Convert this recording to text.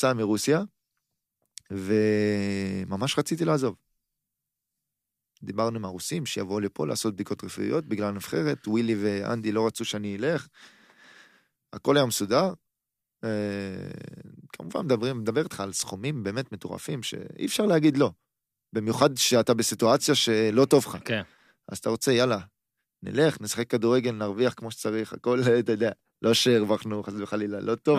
מרוסיה, וממש רציתי לעזוב. דיברנו עם הרוסים שיבואו לפה לעשות בדיקות רפואיות בגלל הנבחרת, ווילי ואנדי לא רצו שאני אלך. הכל היה מסודר. אה, כמובן מדברים, מדבר איתך על סכומים באמת מטורפים שאי אפשר להגיד לא. במיוחד שאתה בסיטואציה שלא טוב לך. כן. אז אתה רוצה, יאללה, נלך, נשחק כדורגל, נרוויח כמו שצריך, הכל, אה, אתה יודע, לא שהרווחנו חס וחלילה, לא טוב,